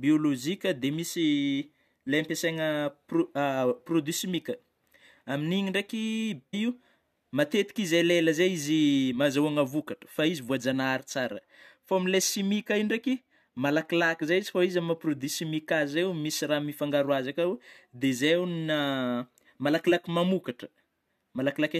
biolojika, de misy ilay ampiasaina produit chimique, amin'iny ndraiky io matetiky izy io elaela zay izy azahoana vôkatra fa izy voajanahary tsara, fa amin'lay simika ndraiky malakilaky zay izy fa izy amin'ny maha produit chimique azy zay oh, misy raha mifangaro azy akao de zay no malakilaky mamokatra, malakilaky